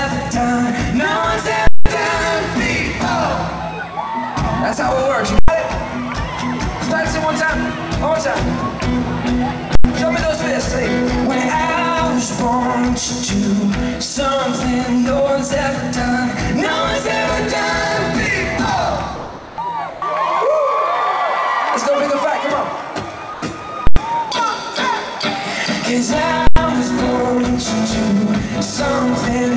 ever done, no one's ever done before. That's how it works, you got it? Practice it one time, one more time. Show me those fists, see? When I was born to do something no one's ever done, Cause I was born to do something